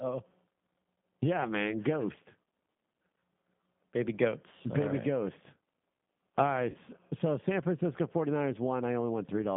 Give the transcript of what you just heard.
know. Yeah, man. Ghost. Baby goats. Baby right. ghost. All right. So San Francisco 49ers won. I only won